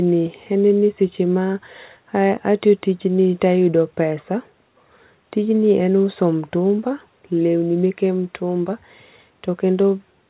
en ni seche ma itiyo tijni to ayudo pesa tijni en uso mtumba, lewni meke mtumba, to kendo